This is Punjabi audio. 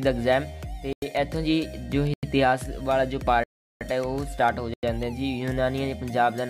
ਦਾ ਐਗਜ਼ਾਮ ਤੇ ਇੱਥੋਂ ਜੀ ਜੋ ਇਤਿਹਾਸ ਵਾਲਾ ਜੋ ਪਾਰਟ ਹੈ ਉਹ ਸਟਾਰਟ ਹੋ ਜਾਂਦੇ ਜੀ ਯੂਨਾਨੀਆਂ ਨੇ ਪੰਜਾਬ ਦਾ